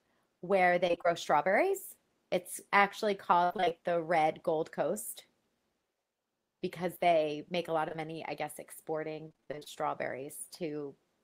where they grow strawberries. It's actually called like the Red Gold Coast because they make a lot of money, I guess, exporting the strawberries to